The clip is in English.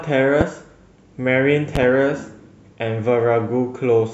Terrace Merryn Terrace and Veeragoo Close